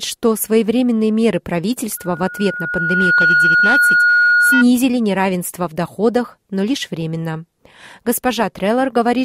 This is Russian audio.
что своевременные меры правительства в ответ на пандемию COVID-19 снизили неравенство в доходах, но лишь временно. Госпожа Треллер говорит,